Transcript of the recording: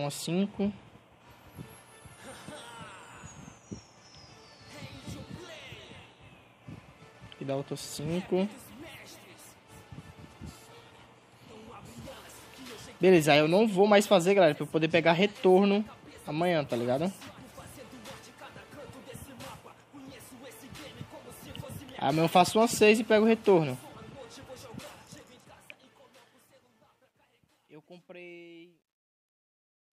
uma 5. E dá outra 5. Beleza, aí eu não vou mais fazer, galera, pra eu poder pegar retorno amanhã, tá ligado? Amanhã eu faço uma 6 e pego o retorno. Eu comprei 10